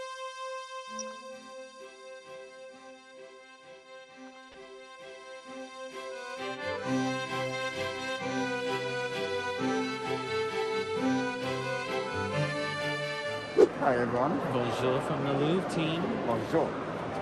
Hi, everyone. Bonjour from the Louvre team. Bonjour.